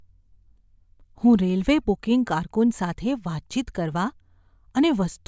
હું railway booking કારકુન સાથે વાતચીત કરવા અને વસ્તુઓને